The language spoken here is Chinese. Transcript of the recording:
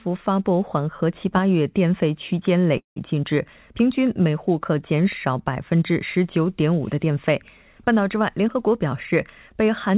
府发布缓和七八月电费区间累进制，平均每户可减少百分之十九点五的电费。半岛之外，联合国表示，北韩